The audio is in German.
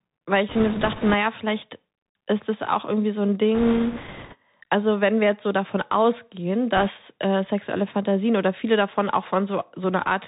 weil ich mir so dachte, naja, vielleicht ist es auch irgendwie so ein Ding, also wenn wir jetzt so davon ausgehen, dass äh, sexuelle Fantasien oder viele davon auch von so, so einer Art